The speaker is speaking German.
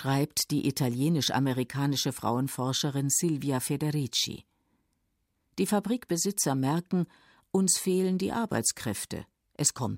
schreibt die italienisch-amerikanische Frauenforscherin Silvia Federici. Die Fabrikbesitzer merken, uns fehlen die Arbeitskräfte, es kommt